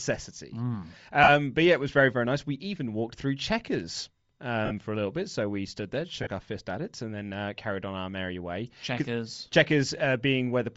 Necessity. Mm. Um, but yeah, it was very, very nice. We even walked through Chequers. Um, for a little bit. So we stood there, shook our fist at it, and then uh, carried on our merry way. Chequers. Chequers uh, being where the